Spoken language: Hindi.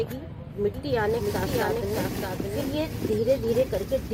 आएगी मिट्टी आने के साथ साथ में फिर ये धीरे धीरे करके